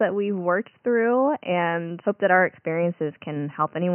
that we've worked through and hope that our experiences can help anyone